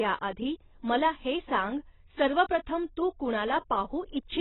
त्याआधी मला हे सांग सर्वप्रथम तू कुणाला पाहू